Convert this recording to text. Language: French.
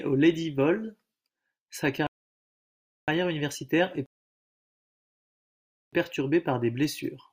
aux Lady Vols, sa carrière universitaire est perturbée par des blessures.